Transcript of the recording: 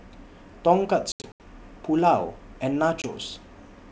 Tonkatsu Pulao and Nachos